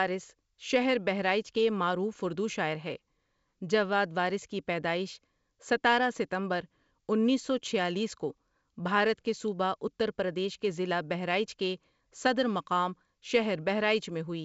وارثٖ شہر بہرائچ کے معروف اردو شاعر ہے جواد وارث کی پیدائش ستارہ ستمبرانیس سو چھیالیس کو بھارت کے صوبہ اترپردیش کے ضلع بہرائچ کے صدر مقام شہر بہرائچ میں ہوئی ۔